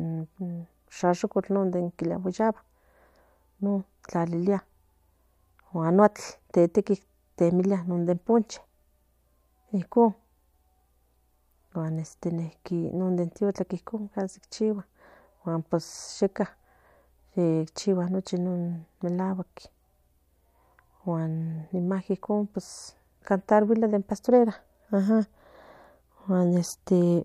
in shayukutl alt temilianinnponche icon non de tiotlatl pues yeca chihua nochi melacuatl imagen icon cantaría in pastorela